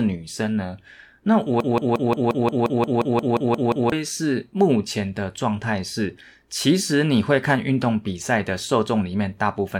女生呢？那我归是目前的状态是。其实你会看运动比赛的受众里面，大部分